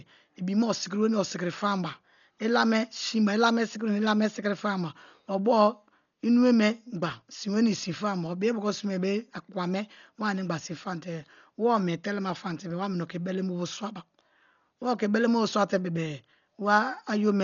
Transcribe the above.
ibima osikiri wenii osikiri fam-ba ila-me sin ba ila-me sikiri famba obwo inume memgba sin wenii sin famba obiboko simei be akpakpa me wa anigba sin fam te-e, wa omie telema famte-e wa meni oke be leme bo swaba, wa oke beleme bo swate-bebe-e wa ayo me